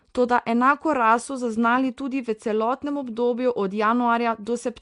Toda enako rast so zaznali tudi v celotnem obdobju od januarja do